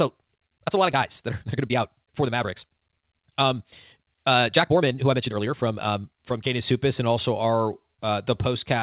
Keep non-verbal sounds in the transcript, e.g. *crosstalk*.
a that's a lot of guys that are *laughs* that are going to be out for the Mavericks. Um, uh, Jack Borman, who I mentioned earlier from um, from Canis and also our uh, the postcast